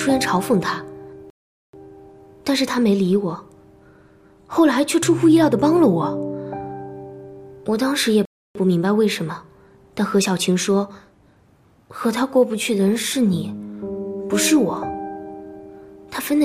出言嘲讽他，但是他没理我，后来却出乎意料的帮了我。我当时也不明白为什么，但何小晴说，和他过不去的人是你，不是我。他分得